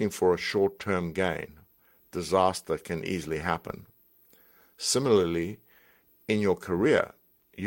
for a short term gain, disaster can easily happen. Similarly, in your career, you